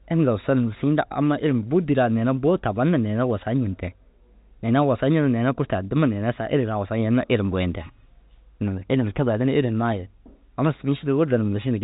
Inda osson nu sîin du amma ilim bu dîraa na ini buu taban na neere wasaa ñente. Ina wusaa ñentu neere kurtu addima na ina saga êra naa wusaa yen na ilim goyinde. Naazire ilim te baadin êra naa ye halas mîšil wurda numa mîšil